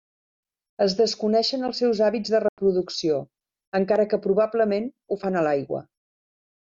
Es desconeixen els seus hàbits de reproducció, encara que probablement ho fan a l'aigua.